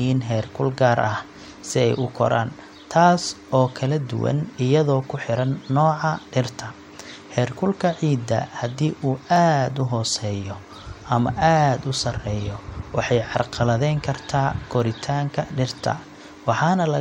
yihiin heerkul gaar ah si ay u koraan, taas oo kala duwan iyadoo ku xiran nooca dhirta. Heerkulka ciidda haddii uu aad u hooseeyo ama aad u sareeyo, waxay carqaladeyn kartaa koritaanka dhirta, waxaana